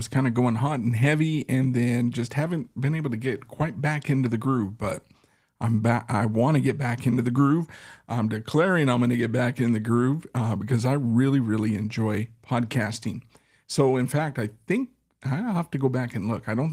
was kind of going hot and heavy and then just haven't been able to get quite back into the groove. But I'm back. I want to get back into the groove. I'm declaring I'm going to get back in the groove uh, because I really, really enjoy podcasting. So, in fact, I think I have to go back and look. I don't